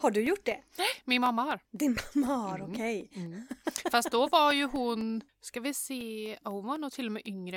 Har du gjort det? Nej, Min mamma har. Din mamma har, mm. okej. Okay. Mm. Fast då var ju hon, ska vi se, hon var nog till och med yngre